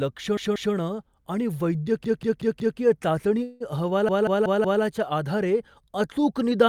लक्षणं आणि वैद्यकीय चाचणी अहवालाच्या आधारे अचूक निदान